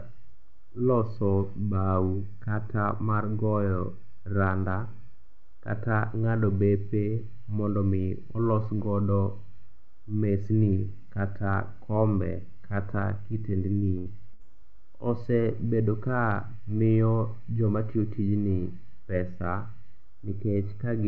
loso bao kata mar goyo randa kata ng'ado bepe mondo omi olosgodo mesni kata kombe kata kitendni, osebedo ka miyo jomatiyo tijni pesa nikech ka